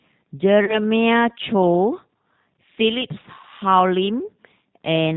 Jeremiah Choy Philips Hoalim and